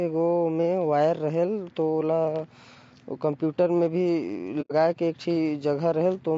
जोड़ना पढेल। ओकर बाद थोड़ा सेटिंग करना पढ़ेल ओकर बाद